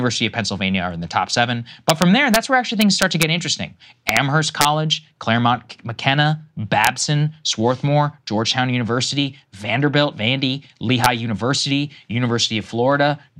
University of Pennsylvania are in the top seven. But from there, that's where actually things start to get interesting. Amherst College, Claremont McKenna, Babson, Swarthmore, Georgetown University, Vanderbilt, Vandy, Lehigh University, University of Florida,